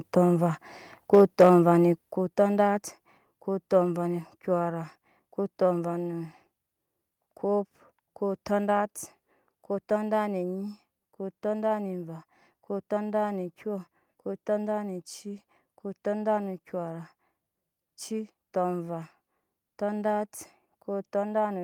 tɔva kotɔva nodat kotɔvanokyora kotɔva kop kotodat kotodat nenyi kotɔdat ne va kotɔdat nekyɔ kotɔdatnoci kotɔdat nokyora ci tɔvea tɔdat kotodat